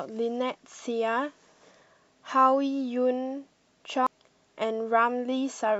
Lynnette Seah Howe Yoon Chong and Ramli Sarip